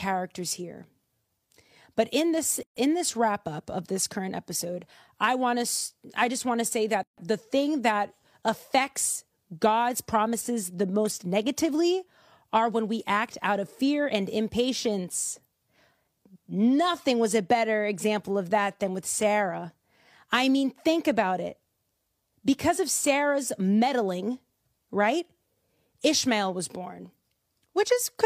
characters here. But in this in this wrap up of this current episode, I want to I just want to say that the thing that affects God's promises the most negatively are when we act out of fear and impatience. Nothing was a better example of that than with Sarah. I mean, think about it. Because of Sarah's meddling, right? Ishmael was born, which is could